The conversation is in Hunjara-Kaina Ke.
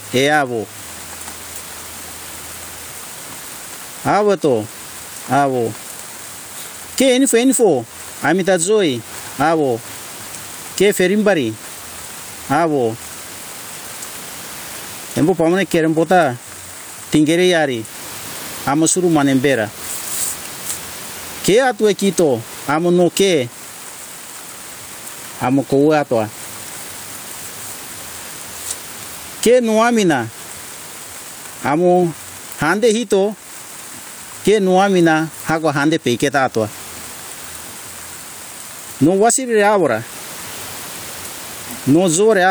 ke awo awoto awo ke enifo - enifo amita joi awo ke ferim bari awo embo pamone kerem bota tingeri ari amo suru mane bera ke ato kito amo no ke amo kau atoa ke noa mina amo hande hito ke noa mina ago hande pege ta atora no wasiri re awora no zore